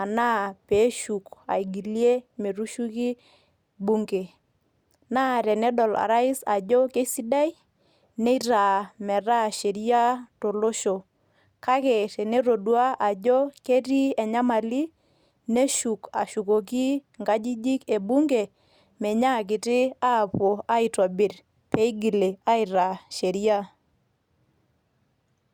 anaa peshuk aigilie metushuki bunge. Naa tenedol o rais ajo kesidai, neitaa metaa sheria tolosho. Kake tenetodua ajo ketii enyamali, neshuk ashukoki inkajijik e bunge ,menyaakiti apuo aitobir pe igili aitaa sheria.